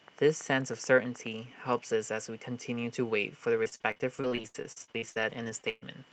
this sense of certainty helps us as we continue to wait for the respective releases they said in A statement